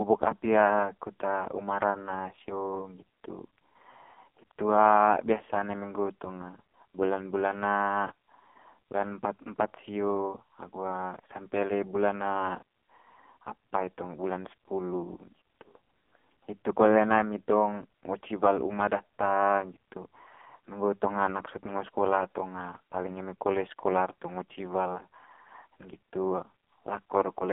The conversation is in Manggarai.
bobok api kut uma rana sio, nggitu. Hitu biasa'n eme nggo tong bulan bulan bulan empat empat sio agu sampe le bulan apa i tong bulan sepulu nggitu. Hitu kole len ami tong ngo ciwal uma data nggitu eme nggo tong anak sot ngo sekola tong paling eme kole sekola'r tong ngo ciwal nggitu, lako'r kole